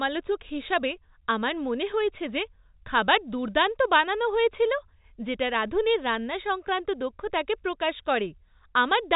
সমালোচক হিসাবে, আমার মনে হয়েছে যে খাবার দুর্দান্ত বানানো হয়েছিল, যেটা রাঁধুনির রান্না সংক্রান্ত দক্ষতাকে প্রকাশ করে। আমার